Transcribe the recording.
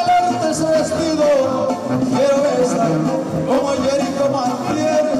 como ayer y como ayer